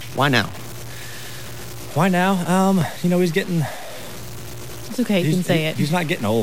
why now? Why now? Um, you know, he's getting. It's okay. You can say it. He's not getting